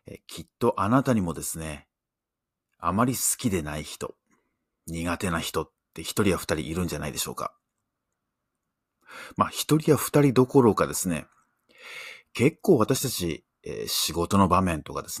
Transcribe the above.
えきっとあなたにもですね、あまり好きでない人、苦手な人って一人や二人いるんじゃないでしょうか。まあ、一人や二人どころかですね、結構私たち、え仕事の場面とかです